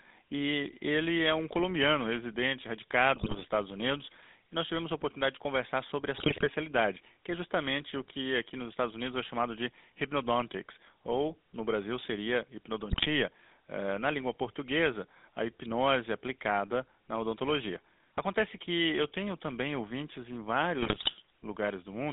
e ele é um colombiano residente, radicado nos Estados Unidos. E nós tivemos a oportunidade de conversar sobre a sua especialidade, que é justamente o que aqui nos Estados Unidos é chamado de hipnodontics ou no Brasil seria hipnodontia, eh, na língua portuguesa, a hipnose aplicada na odontologia. Acontece que eu tenho também ouvintes em vários lugares do mundo